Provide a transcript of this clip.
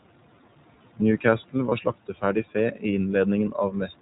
Newcastle var slakteferdig fe i innledningen av